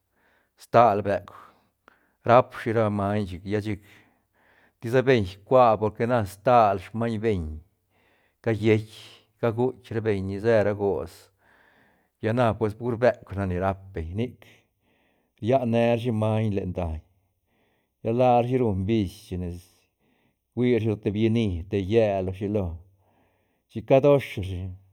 stal beuk rap shi ra maiñ chic lla chic tisa beñ icua porque na stal smaiñ beñ calleit ca guitk ra beñ ni se ra gots lla na pues pur beuk nac ni rap beñ nic rian ne rashi maiñ len daiñ lla larshi ruñ bis chi nes huira shi lo te byini te llel o shilo chic cadosh rashi